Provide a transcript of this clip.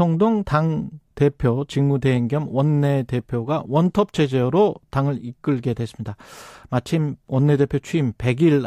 권성동 당 대표 직무대행 겸 원내 대표가 원톱 체제로 당을 이끌게 됐습니다. 마침 원내 대표 취임 100일